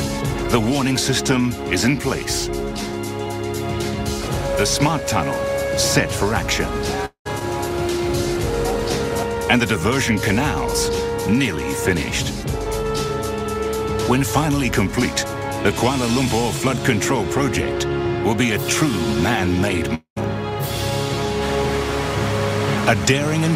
The warning system is in place. The smart tunnel set for action. And the diversion canals nearly finished. When finally complete, the Kuala Lumpur Flood Control Project will be a true man-made marvel. A daring